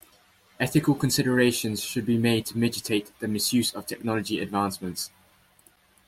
Ethical considerations should be made to mitigate the misuse of technology advancements.